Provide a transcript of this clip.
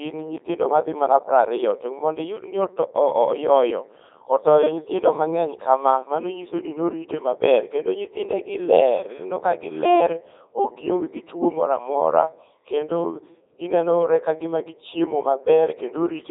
gin nyithindo madhi mana 20 to mondo iyud ni oyoyo otoyo nyithindo mangeny kama mano nyiso ni norite maber, kendo nyithinde gi ler inenoo ka giler, gionge gi tuo moro amora kendo nenore ni gichiemo maber kendo oritgi